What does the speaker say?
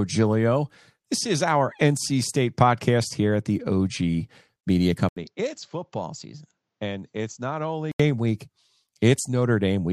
Giglio. This is our NC State podcast here at the OG Media Company. It's football season, and it's not only game week, it's Notre Dame